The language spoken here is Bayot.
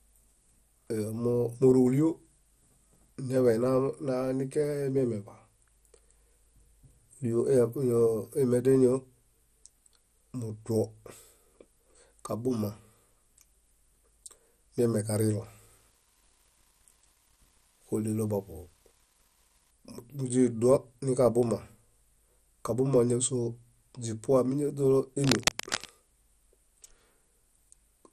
Mórolio yimedialñio, buo, kabuma, mieme karirõ kóɭelo buḃuɦu, źiduo nikabuma, kabuma ñásoo, źipuo amiñaźoéne,